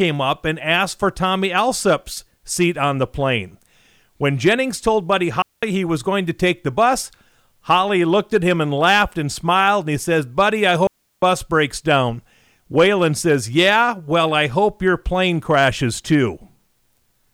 came up and asked for Tommy Allsup's seat on the plane. When Jennings told Buddy Holly he was going to take the bus, Holly looked at him and laughed and smiled, and he says, Buddy, I hope bus breaks down. Waylon says, Yeah, well, I hope your plane crashes too.